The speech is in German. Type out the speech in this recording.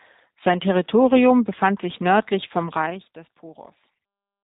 Sein Territorium befand sich nördlich vom Reich des Poros.